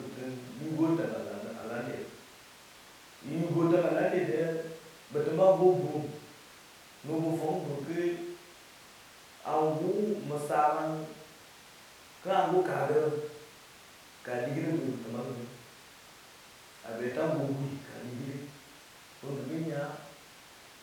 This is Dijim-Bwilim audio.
yʊgotən yɨgotang a landir, yʊgotang a landir de- bətəm bə hangʊ wa bʊʊmnʊ bə fʊng bərki hangʊ məsarang kə hangʊ ka gərəng ka dəggəra bwiya bətəm bangəmi, a betang gʊwa bʊʊwi ka dəggire bəngə bən nya nyəngkə kattəkori a yʊgo gərəng bən mya